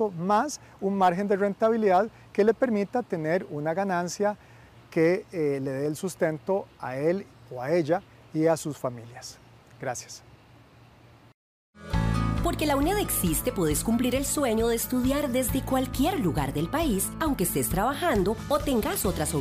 más un margen de rentabilidad que le permita tener una ganancia que eh, le dé el sustento a él o a ella y a sus familias. Gracias. Porque la UNED existe, puedes cumplir el sueño de estudiar desde cualquier lugar del país, aunque estés trabajando o tengas otras